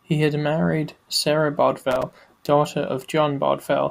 He had married Sarah Bodvel, daughter of John Bodvel